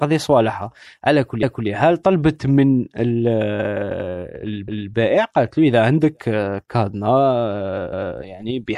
تقضي صوالحها على كل حال طلبت من البائع قالت له اذا عندك كادنا آه، يعني